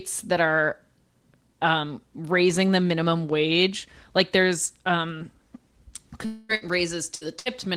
that are um, raising the minimum wage. Like there's um, congruent raises to the tipped